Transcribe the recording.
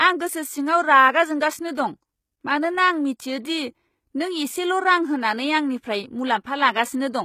आं गोसो सिङाव रागा जोंगासिनो दं मानोना आं मिथियो दि नों एसेल' रां होनानै आंनिफ्राय मुलाम्फा लागासिनो दं।